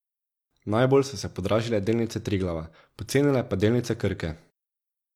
Najbolj so se podražile delnice Triglava, pocenile pa delnice Krke.